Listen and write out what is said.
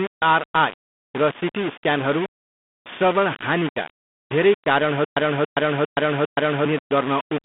MRI र CT स्क्यानहरू श्रवण हानिका धेरै कारणहरूको चिह्नित गर्न